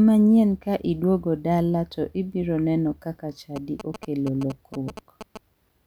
manyien ka iduogo dala to ibiro neno kaka chadi okelo lokruok.